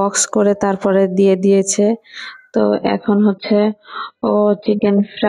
box করে তারপরে দিয়ে দিয়েছে তো এখন হচ্ছে ও চিকেন ফ্রাই